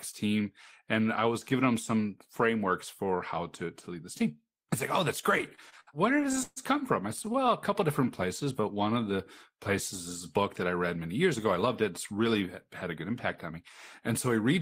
team. And I was giving him some frameworks for how to, to lead this team. It's like, oh, that's great. Where does this come from? I said, well, a couple different places, but one of the places is a book that I read many years ago. I loved it. It's really had a good impact on me. And so he reads